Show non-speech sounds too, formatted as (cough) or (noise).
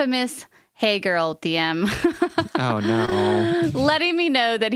infamous hey girl DM. (laughs) oh no. Letting me know that